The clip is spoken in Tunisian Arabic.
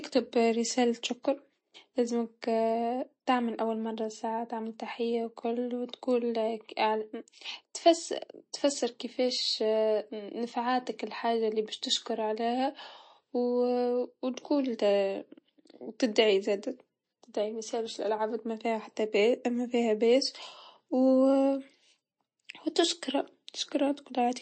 تكتب رسالة شكر لازمك يها ل أول مرا ساعه تحيه و كل و تقول تفسر تفسر كيفاش نفعاتك الحاجه باش تشكر عليها و تقول دا تدعي زاد ميسالش ألعابك مافيها حتى باي أما فيها بيس و تشكره، تشكره تقوله يعطيك